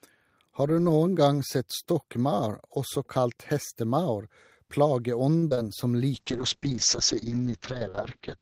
Har du noen gang sett stokkmaur, også kalt hestemaur, plageånden som liker å spise seg inn i treverket?